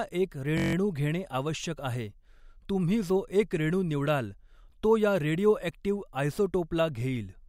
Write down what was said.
एक रेणू घेणे आवश्यक आहे तुम्ही जो एक रेणू निवडाल तो या रेडिओअॕक्टिव्ह आयसोटोपला घेईल.